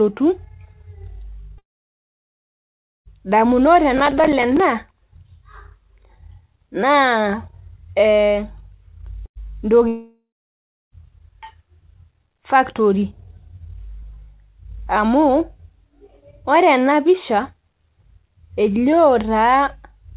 naalotu idamunot naa intokitin factory amu ore ena pisha elio taa